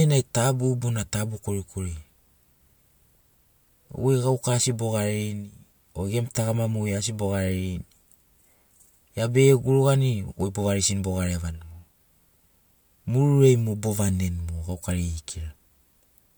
guinenai tabu bona tabu korikori goi gauka asi bogarerini o gemu tagama mogeri asi bogarerini gia be gurugani goi bovarigisini bogarevani mururiai mo bovaneni gauka geri kira